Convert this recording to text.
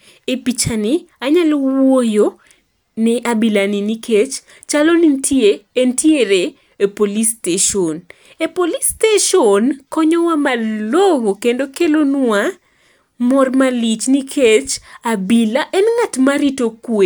e pichani anyalo wuoyo ne abilani nikech chalo ni entiere e police station,e police station konyowa malong'o kendo kelonwa mor malich nikech abila en ng'at marito kwe,